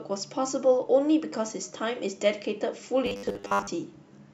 was possible only because his time is dedicated fully to the party